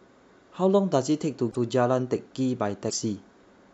How Long Does IT Take to to Jalan Teck Kee By Taxi